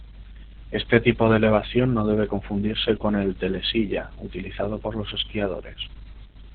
Este tipo de elevación no debe confundirse con el telesilla utilizado por los esquiadores.